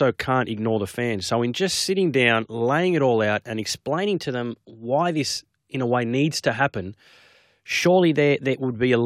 can't ignore the fans. So, in just sitting down, laying it all out, and explaining to them why this in a way needs to happen, surely there there would be a